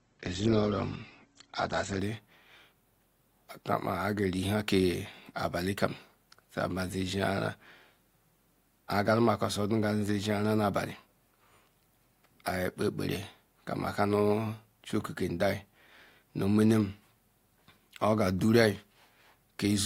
ezi nu orom zeodaziri riha ke abali abazie zie ayara nu abali azie kpe ekpare kamakanu chio oke ndayi nu omemu oganu durayi kazi